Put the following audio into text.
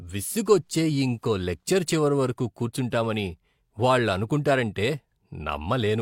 విసుగొచ్చే ఇంకో లెక్చర్ చివరివరకు కూర్చుంటామని వాళ్ళు అనుకుంటారంటే నమ్మలేను.